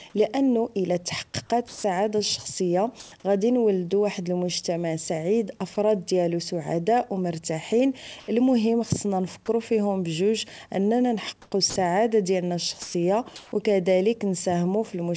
لانه الا تحققت السعادة الشخصية غادي نولدو واحد مجتمع سعيد الافراد ديالو سعداء و مرتاحين المهم خصنا نفكر و فيهم بجوج اننا نحققو السعادة ديالنا الشخصية و كذالك نساهمو في